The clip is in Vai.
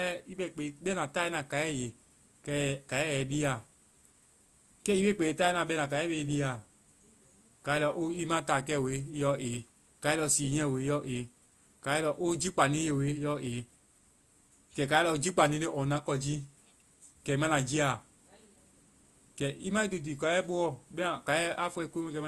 i bɛ kpe bɛna taayɛna kaiɛ ye, kɛ kaiɛ yɛ i dia. Kɛ hiŋi ii be kpe taayɛna bɛna, kaiɛ be ii dia. Kaiɛ lɔ, o, ii ma ta kɛ wo. Ii lɔ aa. Kaiɛ lɔ sii niiɛ. Ii lɔ aa. Kaiɛ lɔ, o, jii kpandi ŋjii we. Ii lɔ aa. kɛkaiɛ lɔ jii kpandi ŋjii ɔɔ na ŋ kɔ jii. Kɛ ii ma na jiiɛ a. Kɛ, i ma wo ii to tii kaiɛ boɔ. Bɛma, kaiɛ a fɔe koe kɛmɛ ma,